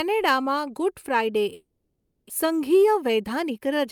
કેનેડામાં, good Friday સંઘીય વૈધાનિક રજા